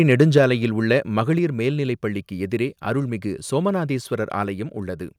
நெடுஞ்சாலையில் உள்ள மகளிா் மேல்நிலைப் பள்ளிக்கு எதிரே அருள்மிகு சோமநாதேஸ்வரா் ஆலயம் உள்ளது.